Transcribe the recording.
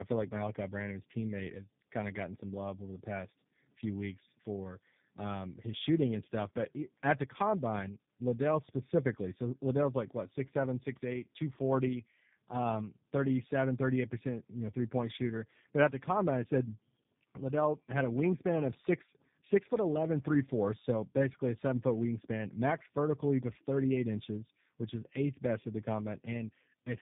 I feel like Malachi Branham, his teammate, has kind of gotten some love over the past few weeks for um, his shooting and stuff. But at the combine, Liddell specifically. So Liddell's like what six seven, six eight, two forty, um, 37, 38 percent, you know, three point shooter. But at the combine, I said Liddell had a wingspan of six six foot 11 three so basically a seven foot wingspan max vertical leap of 38 inches which was eighth best at the combine and a